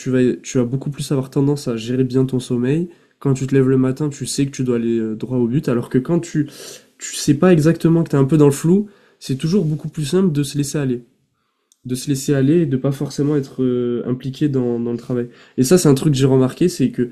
vas, tu vas beaucoup plus avoir tendance à gérer bien ton sommeil. Quand tu te lèves le matin, tu sais que tu dois aller euh, droit au but, alors que quand tu, tu sais pas exactement que tu es un peu dans le flou, c'est toujours beaucoup plus simple de se laisser aller. De se laisser aller et de pas forcément être euh, impliqué dans, dans le travail. Et ça, c'est un truc que j'ai remarqué, c'est que